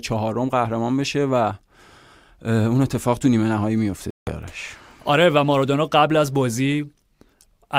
چهارم قهرمان بشه و اون اتفاق تو نیمه نهایی میفته آره و مارادونا قبل از بازی